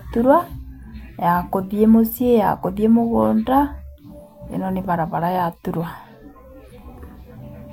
ĩraturwo, ya kũthiĩ mũciĩ, ya kũthiĩ mũgũnda, ĩno nĩ varavara ĩraturwa.